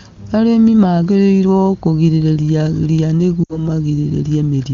Arĩmi magĩrĩirwo kũgirĩrĩria ria nĩguo magirĩrĩrie mĩrĩmu.